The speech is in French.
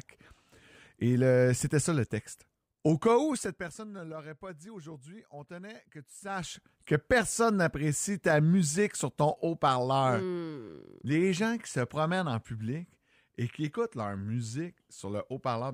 et c'était ça le texte. Au cas où cette personne ne l'aurait pas dit aujourd'hui, on tenait que tu saches que personne n'apprécie ta musique sur ton haut-parleur. Hmm. Les gens qui se promènent en public et qui écoutent leur musique sur le haut-parleur